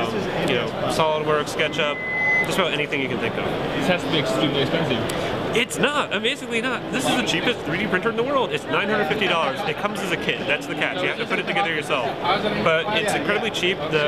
you know, SolidWorks, SketchUp, just about anything you can think of. This has to be extremely expensive. It's not, amazingly not. This is the cheapest 3D printer in the world. It's $950. It comes as a kit, that's the catch. You have to put it together yourself. But it's incredibly cheap. The